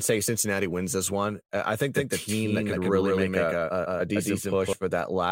say Cincinnati wins this one, I think the team that could really make a a, a decent push for that last